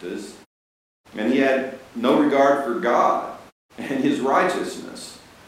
and he had no regard for God and his righteousness.